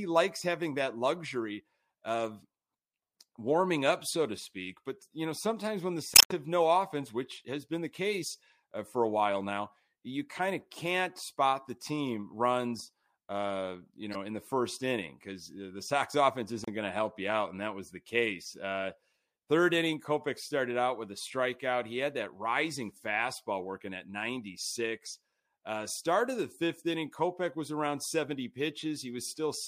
likes having that luxury of warming up, so to speak. But, you know, sometimes when the Sox have no offense, which has been the case uh, for a while now, you kind of can't spot the team runs uh, you know, in the first inning because uh, the Sox offense isn't going to help you out. And that was the case. Uh, Third inning, Kopech started out with a strikeout. He had that rising fastball working at 96. Uh, start of the fifth inning, Kopech was around 70 pitches. He was still